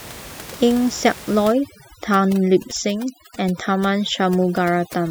Eng Siak Loy Tan Lip Seng and Tharman Shanmugaratnam